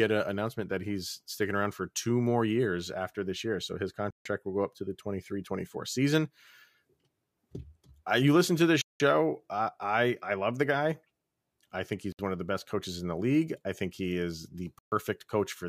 get an announcement that he's sticking around for two more years after this year. So his contract will go up to the 23 24 season. Uh, you listen to the show. Uh, I I love the guy. I think he's one of the best coaches in the league. I think he is the perfect coach for